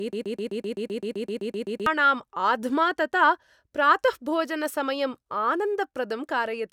विशेषाणां आध्मातता प्रातःभोजनसमयम् आनन्दप्रदं कारयति।